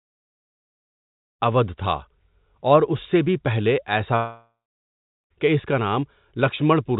لکھنؤ کا نام پہلے اوّدھ تھا اور اُس سے بھی پہلے ایسا کہ اِس کا نام لکشمڑ پور